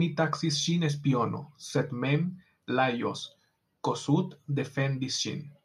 taksis ŝin spiono, sed mem Lajos Kossuth defendis ŝin.